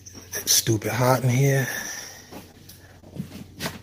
stupid hot in here.